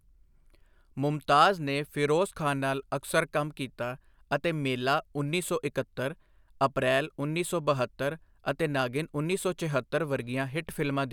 ਮੁਮਤਾਜ਼ ਨੇ ਫਿਰੋਜ਼ ਖਾਨ ਨਾਲ ਅਕਸਰ ਕੰਮ ਕੀਤਾ ਅਤੇ ਮੇਲਾ ਉੱਨੀ ਸੌ ਇੱਕਹੱਤਰ, ਅਪ੍ਰੈਲ ਉੱਨੀ ਸੌ ਬਹੱਤਰ ਅਤੇ ਨਾਗਿਨ ਉੱਨੀ ਸੌ ਛਿਅੱਤਰ ਵਰਗੀਆਂ ਹਿੱਟ ਫਿਲਮਾਂ